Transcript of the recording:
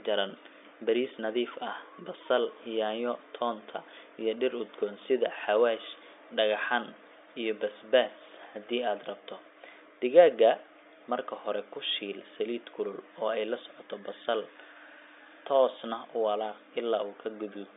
jarjaran, bariis nadiif ah, basal, yaanyo, toonta, iyo dhir udgoon sida xawaash, dhagaxan iyo basbaas haddii aad rabto. Digaagga marka hore ku shiil saliid kulul oo ay la socoto basal, toosna u walaaq ilaa uu ka gaduudo.